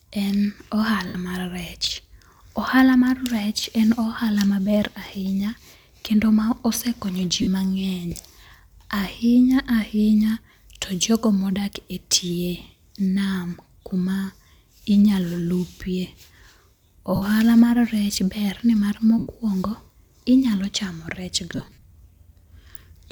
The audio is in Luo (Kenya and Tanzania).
en ohala mar rech. Ohala mar rech en ohala maber ahinya kendo ma osekonyo ji mang'eny. Ahinya ahinya to jogo modak e tie nam kuma inyalo lupie. Ohala mar rech ber nimar mokwongo inyalo chamo rech go.